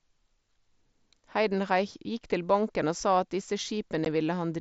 Heidenreich gikk til banken og sa at disse skipene ville han